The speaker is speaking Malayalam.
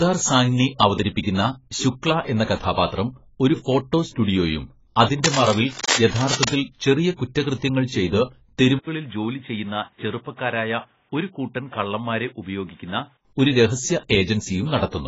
അവതാര്‍ സാഹ്നി അവതരിപ്പിക്കുന്ന ശുക്ല എന്ന കഥാപാത്രം ഒരു ഫോട്ടോ സ്റ്റുഡിയോയും അതിൻ്റെ മറവിൽ യഥാർത്ഥത്തിൽ ചെറിയ കുറ്റകൃത്യങ്ങൾ ചെയ്ത് തെരുവുകളിൽ ജോലി ചെയ്യുന്ന ചെറുപ്പക്കാരായ ഒരു കൂട്ടം കള്ളന്മാരെ ഉപയോഗിക്കുന്ന ഒരു രഹസ്യ ഏജൻസിയും നടത്തുന്നു.